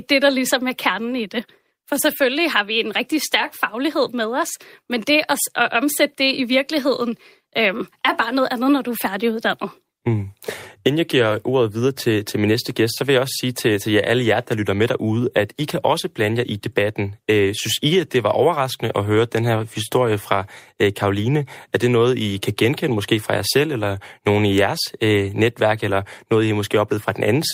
det, der ligesom er kernen i det. For selvfølgelig har vi en rigtig stærk faglighed med os, men det at, at omsætte det i virkeligheden øh, er bare noget andet, når du er færdiguddannet. Mm. Inden jeg giver ordet videre til, til min næste gæst, så vil jeg også sige til, til jer, alle jer, der lytter med derude, at I kan også blande jer i debatten. Øh, synes I, at det var overraskende at høre den her historie fra øh, Karoline? Er det noget, I kan genkende måske fra jer selv, eller nogen i jeres øh, netværk, eller noget, I måske oplevet fra den anden